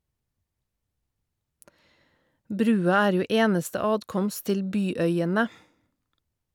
Brua er jo eneste atkomst til byøyene.